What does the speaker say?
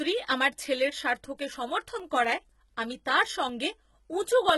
স্ত্রী আমাদের ছেলের স্বার্থকে সমর্থন করায় আমি তার সঙ্গে উঁচু